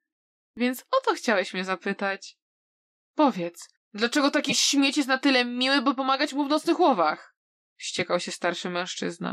Więc o to chciałeś mnie zapytać. Powiedz, dlaczego taki śmieć jest na tyle miły, by pomagać mu w nocnych łowach? Ściekał się starszy mężczyzna.